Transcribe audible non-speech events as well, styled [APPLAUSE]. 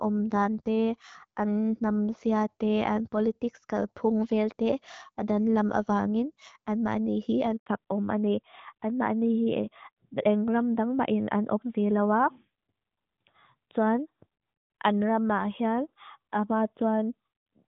om dan te, an nam sia te, an politik skal pung vel te, adan lam avangin. An maani hii, an fak om ane. An maani hii, ang ram dang main, an om vel awa. [HESITATION] Tuan an ram maa hian, apa tuan